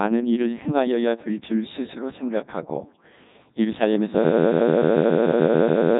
많은 일을 행하여야 될 줄 스스로 생각하고 예루살렘에서